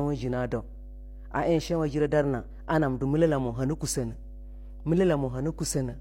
jii na dau a en shiwa jira daura ni na or nam dwa mile lamu hani kusseneh,